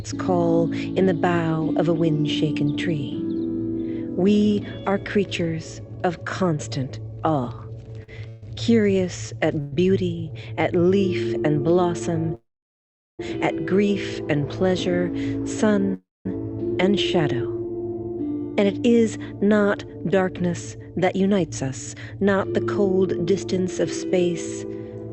its call in the bough of a wind shaken tree. We are creatures of constant awe, curious at beauty, at leaf and blossom, at grief and pleasure, sun and shadow. And it is not darkness that unites us, not the cold distance of space,